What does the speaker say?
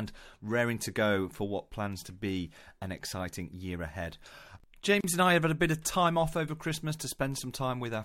raring to go for what plans to be an exciting year ahead. James and I have had a bit of time off over Christmas to spend some time with our